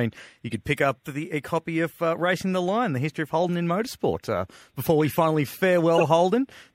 mean, you could pick up the, a copy of uh, Racing the Line, the history of Holden in motorsport. Uh, before we finally farewell Holden,